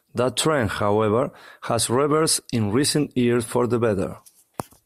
That trend, however, has reversed in recent years for the better.